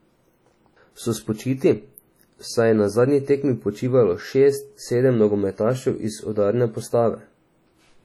So spočiti, saj je na zadnji tekmi počivalo šest, sedem nogometašev iz udarne postave.